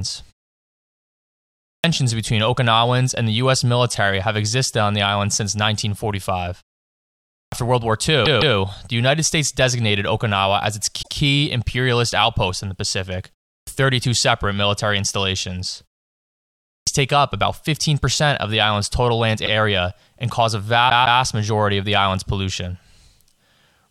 Tensions between Okinawans and the U.S. military have existed on the island since 1945. After World War II, the United States designated Okinawa as its key imperialist outpost in the Pacific, 32 separate military installations. These take up about 15% of the island's total land area and cause a vast majority of the island's pollution.